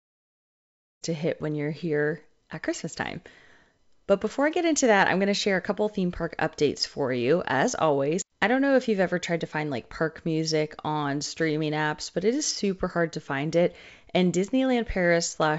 all of the best things to hit when you're here at Christmas time. But before I get into that, I'm going to share a couple theme park updates for you, as always. I don't know if you've ever tried to find like park music on streaming apps, but it is super hard to find it. And Disneyland Paris slash